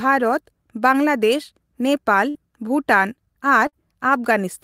ᱵᱷᱟᱨᱚᱛ, ᱵᱟᱝᱞᱟᱫᱮᱥ, ᱱᱮᱯᱟᱞ, ᱵᱷᱩᱴᱟᱱ, ᱟᱨ ᱟᱯᱷᱜᱟᱱᱤᱥᱛᱟᱱ